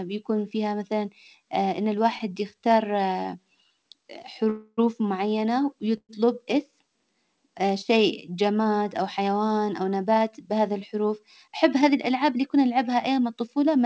بيكون فيها مثلا إن الواحد يختار حروف معينة ويطلب إسم شيء جماد أو حيوان أو نبات بهذي الحروف، أحب هذي الألعاب اللي كنا نلعبها أيام الطفولة، ما